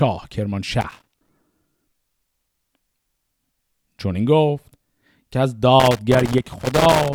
کرمانشه چون این گفت که از دادگر یک خدای